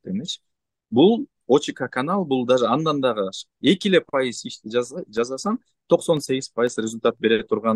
дегендейчи бул очек канал бул даже андан дагы эки эле пайыз ишти жасасаң токсон сегиз пайыз результат бере турган